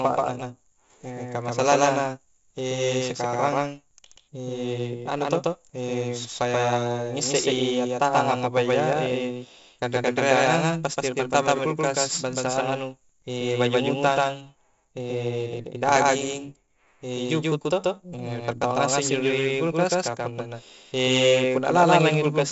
manfaana, ka masalahna sekarang, anu to supaya ngissek i attahang apa-apaya kanre-kanreanga pasti ripantamak i ri kulkas bangsa anu bajung utang daging, jukuk to, ripantamak ngasek pi ri kulkas, ka punna lalangi ri kulkas